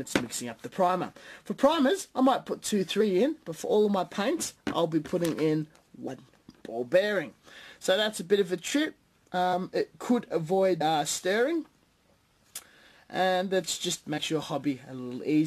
it's mixing up the primer. For primers, I might put two, three in, but for all of my paints, I'll be putting in one ball bearing. So that's a bit of a trip. Um, it could avoid uh, stirring and that just makes your hobby a little